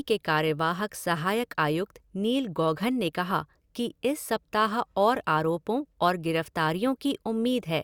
के कार्यवाहक सहायक आयुक्त नील गौघन ने कहा कि इस सप्ताह और आरोपों और गिरफ्तारियों की उम्मीद है।